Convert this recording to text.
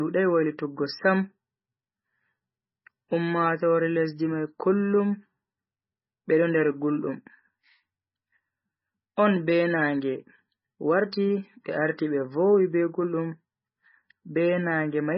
dudai wailutuggo Sam ummatoore lesdi mai kullum bedo nder guldum on be nage warti be arti be vowi be guldum be nage mai